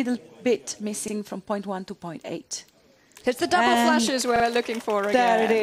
little bit missing from point 1 to point 8. It's the double and flashes we're looking for again. There it